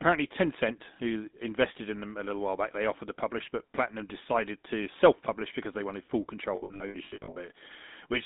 apparently, Tencent, who invested in them a little while back, they offered to publish, but Platinum decided to self publish because they wanted full control and ownership of it, which